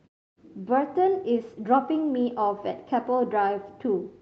Burton is dropping me off at Keppel Drive Two